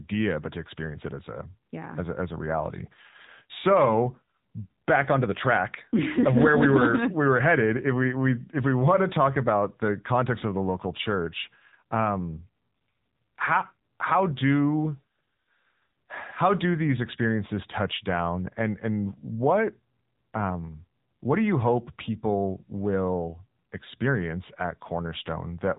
idea, but to experience it as a yeah as a, as a reality. So back onto the track of where we were we were headed. If we, we if we want to talk about the context of the local church, um, how how do how do these experiences touch down, and and what um, what do you hope people will experience at Cornerstone that